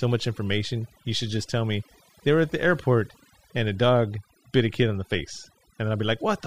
much information. You should just tell me they were at the airport and a dog bit a kid in the face, and then I'll be like, "What the